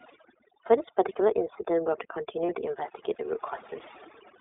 for this particular incident we have to continue to investigate the root causes